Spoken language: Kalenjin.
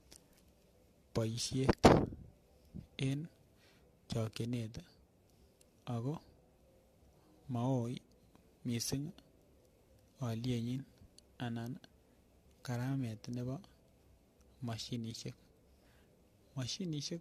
boisiet en chokyinet ago mo Maui mising alyenyi anan karamet nebo mashinisiek mashinisiek